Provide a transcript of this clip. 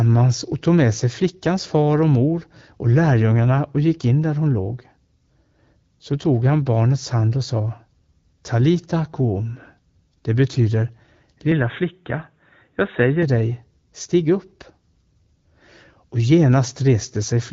och tog med sig flickans far och mor och lärjungarna och gick in där hon låg. Så tog han barnets hand och sa Talita koum. Det betyder Lilla flicka, jag säger dig, stig upp. Och genast reste sig